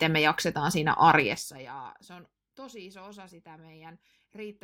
me jaksetaan siinä arjessa. Ja se on tosi iso osa sitä meidän riittävän